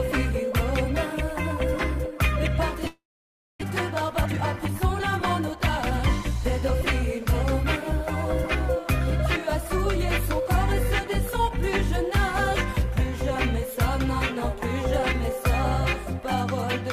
Tu as souillé son corps et se descend, plus jeune âge, Plus jamais ça, non, non, plus jamais ça Parole de